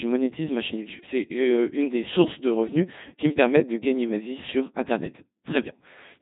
je monétise ma chaîne YouTube. C'est une des sources de revenus qui me permettent de gagner ma vie sur Internet. Très bien.